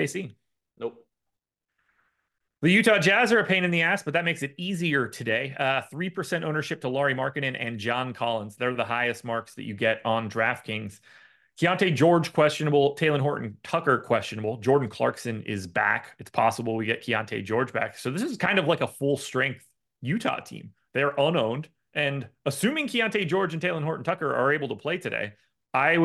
OKC? Nope. The Utah Jazz are a pain in the ass, but that makes it easier today. Uh, 3% ownership to Lauri Markkanen and John Collins. They're the highest marks that you get on DraftKings. Keyonte George questionable, Talen Horton-Tucker questionable. Jordan Clarkson is back. It's possible we get Keyonte George back. So this is kind of like a full strength Utah team. They're unowned, and assuming Keyonte George and Talen Horton-Tucker are able to play today, I would